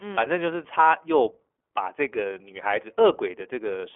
反正就是他又把这个女孩子恶鬼的这个少